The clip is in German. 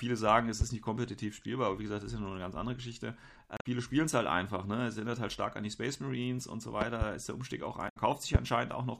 viele sagen, es ist nicht kompetitiv spielbar, aber wie gesagt, das ist ja nur eine ganz andere Geschichte. Äh, viele spielen es halt einfach, ne? Es erinnert halt stark an die Space Marines und so weiter, ist der Umstieg auch verkauft sich anscheinend auch noch